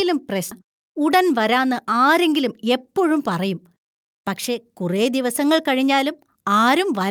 പ്രശ്നം ഉടൻ വരാന്ന് ആരെങ്കിലും എപ്പോഴും പറയും, പക്ഷെ കുറെ ദിവസങ്ങൾ കഴിഞ്ഞാലും ആരും